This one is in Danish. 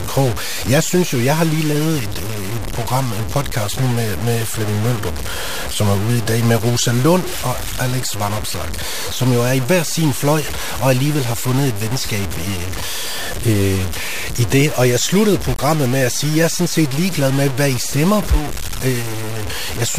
krog. Jeg synes jo, jeg har lige lavet et, øh, et program, en podcast nu med, med Flemming Møldrup, som er ude i dag, med Rosa Lund og Alex Van Opslag, som jo er i hver sin fløj, og alligevel har fundet et venskab i... Øh, i det, og jeg sluttede programmet med at sige, at jeg er sådan set ligeglad med, hvad I stemmer på. Øh, jeg